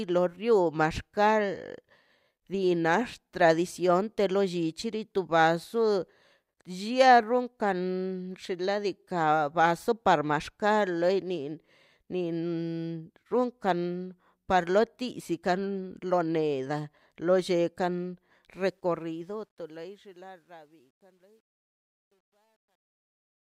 lor rio o maxkal dinax tradición per lo llichili baso llia runkan xinladika abaso par maxkal leini runkan tiisikan loi neda lollekan recorrido loixe da bikan loi tu wakan